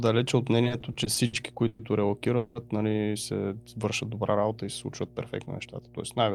далече от мнението, че всички, които релокират, нали, се вършат добра работа и се случват перфектно нещата. Тоест